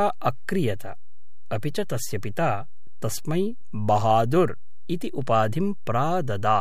अक्रियत, अपि च तस्य पिता तस्मै बहादुर् इति उपाधिं प्राददात्,